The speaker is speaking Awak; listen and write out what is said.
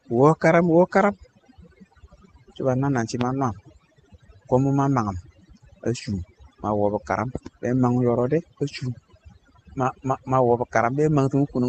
wɔɔ karam wɔɔ karam shɔ ə nənnə shɪ ə nwəm, kɔn mʊ ma məng, ə shum, ma wɔɔ bu karam, bɛn mang wɪn yɔrɔ dɛ, a shom ma mə wɔɔ bo karam bɛn mang tɪn wɪn kʊnʊ